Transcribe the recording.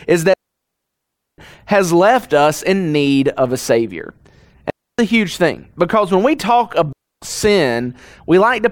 is that has left us in need of a Savior. And a huge thing because when we talk about sin, we like to